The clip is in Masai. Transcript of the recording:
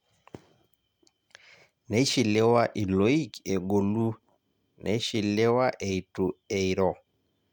neishiliwa iloik egolu, neishiliwa eitu eiro,